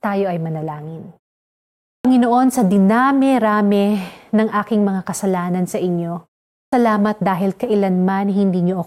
Tayo ay manalangin. Panginoon, sa dinami-rami ng aking mga kasalanan sa inyo, salamat dahil kailanman hindi niyo